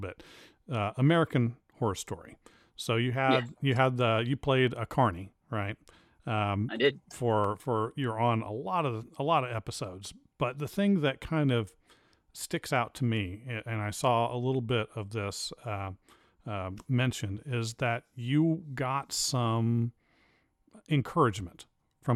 bit. Uh, American Horror Story. So you had yeah. you had the you played a Carney, right? Um, I did for for you're on a lot of a lot of episodes, but the thing that kind of sticks out to me, and I saw a little bit of this uh, uh, mentioned, is that you got some encouragement from